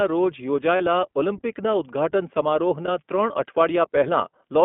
રોજ યોજાયેલા ઓલિમ્પિકના ઉદ્ઘાટન સમારોહના ત્રણ અઠવાડિયા પહેલા